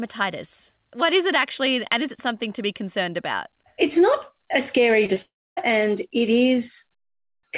dermatitis. What is it actually, and is it something to be concerned about? It's not a scary disorder, and it is